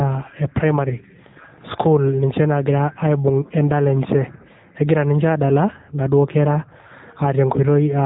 e primary school ninche naagira aibung en`dala enche. Egira ninche aadala naduo kera aa tenkoitoi